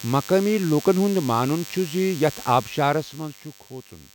مُقٲمی لوٗکَن ہُنٛد مانُن چھُ زِ یَتھ آبشارس منز چھُ کھۄژُن۔